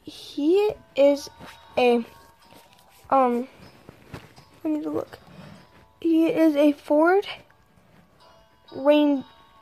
he is a um I need to look. He is a Fjord rain.